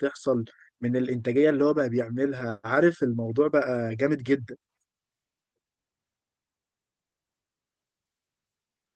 تحصل من الإنتاجية اللي هو بقى بيعملها عارف الموضوع بقى جامد جدا